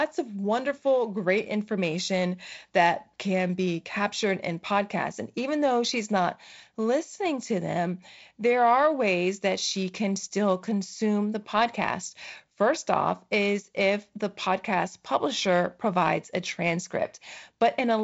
of wonderful, great information that can be captured in podcasts. And even though she's not listening to them, there are ways that she can still consume the podcast. First off, is if the podcast publisher provides a transcript. But in a